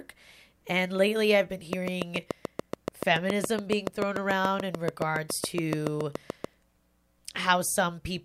And lately I've been hearing feminism being thrown around in regards to how some